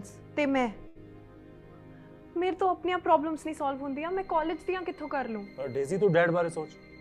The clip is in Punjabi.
ਤੇ ਮੈਂ ਮੇਰੇ ਤੋਂ ਆਪਣੀਆਂ ਪ੍ਰੋਬਲਮਸ ਨਹੀਂ ਸੋਲਵ ਹੁੰਦੀਆਂ ਮੈਂ ਕਾਲਜ ਦੀਆਂ ਕਿੱਥੋਂ ਕਰ ਲੂੰ ਪਰ ਡੇਜ਼ੀ ਤੂੰ ਡੈਡ ਬਾਰੇ ਸੋਚ